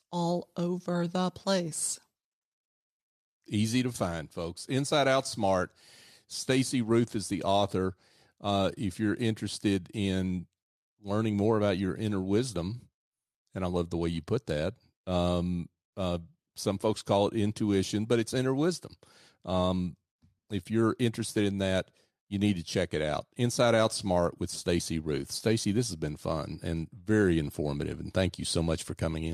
all over the place. Easy to find, folks. Inside Out Smart. Stacy Ruth is the author. Uh, if you're interested in learning more about your inner wisdom. And I love the way you put that. Um, uh, some folks call it intuition, but it's inner wisdom. Um, if you're interested in that, you need to check it out. Inside Out Smart with Stacy Ruth. Stacy, this has been fun and very informative. And thank you so much for coming in.